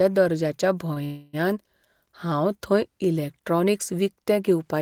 दर्ज्याच्या भंयान हांव थंय इलॅक्ट्रॉनिक्स विकतें घेवपाचें